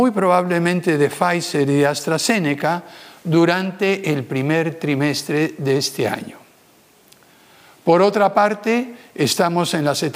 probablemente de Pfizer y AstraZeneca, durante el primer trimestre de este año. Por otra parte, estamos en las